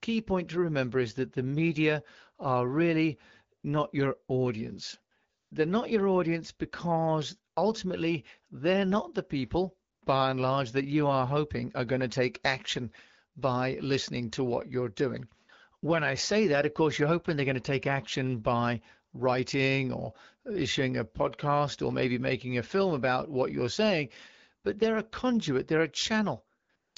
key point to remember is that the media are really not your audience. They're not your audience because ultimately they're not the people, by and large, that you are hoping are going to take action by listening to what you're doing. When I say that, of course, you're hoping they're going to take action by writing or issuing a podcast or maybe making a film about what you're saying. But they're a conduit, they're a channel